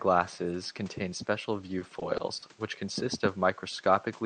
eyeglasses contain special view foils, which consist of microscopically